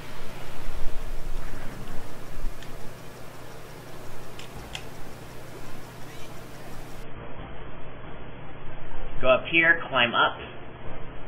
Go up here, climb up.